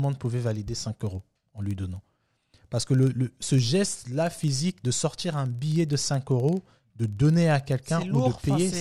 monde pouvait valider 5 euros en lui donnant. Parce que le, ce geste-là physique de sortir un billet de 5 euros, de donner à quelqu'un ou de payer,